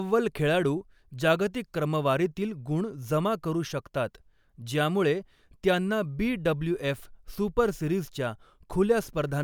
अव्वल खेळाडू जागतिक क्रमवारीतील गुण जमा करू शकतात, ज्यामुळे त्यांना बी.डब्ल्यू.एफ. सुपर सिरीजच्या खुल्या स्पर्धांमध्ये